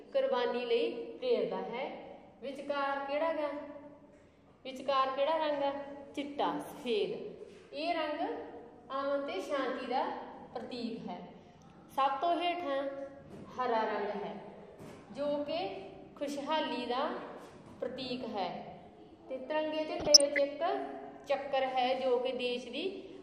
ਕੁਰਬਾਨੀ ਲਈ ਪ੍ਰੇਰਦਾ ਹੈ ਵਿਚਕਾਰ ਕਿਹੜਾ ਹੈ ਵਿਚਕਾਰ ਕਿਹੜਾ ਰੰਗ ਹੈ ਚਿੱਟਾ ਸਫੇਦ ਇਹ ਰੰਗ ਆਮ ਤੇ ਸ਼ਾਂਤੀ ਦਾ ਪ੍ਰਤੀਕ ਹੈ ਸਭ ਤੋਂ ਹੇਠਾਂ ਹਰਾ ਰੰਗ ਹੈ ਜੋ ਕਿ ਖੁਸ਼ਹਾਲੀ ਦਾ ਪ੍ਰਤੀਕ ਹੈ ਤੇ ਤਿਰੰਗੇ ਝੰਡੇ ਵਿੱਚ ਇੱਕ ਚੱਕਰ ਹੈ ਜੋ ਕਿ ਦੇਸ਼ ਦੀ